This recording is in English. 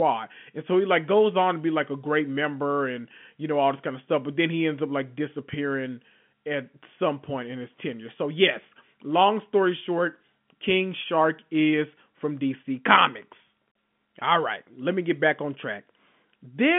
Squad. And so he like goes on to be like a great member and you know all this kind of stuff, but then he ends up like disappearing at some point in his tenure. So yes, long story short, King Shark is from DC Comics. All right, let me get back on track this